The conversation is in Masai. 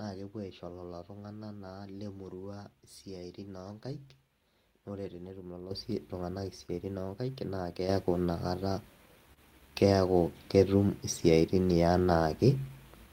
naa kepuo aisho lelo tunganak naa le murua siatin oonkaik , ore tenetum lelo si lelo tunganak isiatin onkaik naa keaku inakata , keaku ketum isiatin eanaake